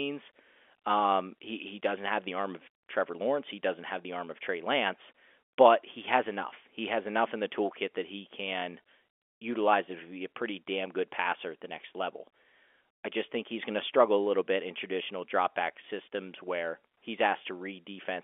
means. Um, he he doesn't have the arm of Trevor Lawrence. He doesn't have the arm of Trey Lance, but he has enough. He has enough in the toolkit that he can utilize to be a pretty damn good passer at the next level. I just think he's going to struggle a little bit in traditional dropback systems where he's asked to read defenses